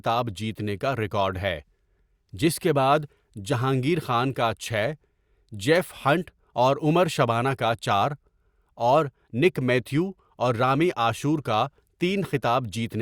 خطاب جیتنے کا ریکارڈ ہے، جس کے بعد جہانگیر خان کا چھ، جیف ہنٹ اور عمر شبانہ کا چار، اور نک میتھیو اور رامی عاشور کا تین خطاب جیتنے